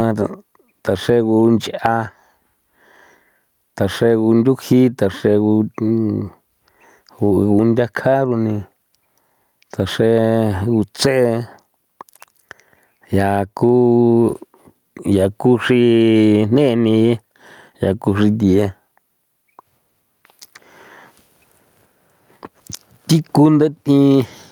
taxregu nch'a taxregu nthujin taxregu gundakjan rune taxregu tse ya ku ya ku xri nejni ya ku xri thiye thi ku ndathin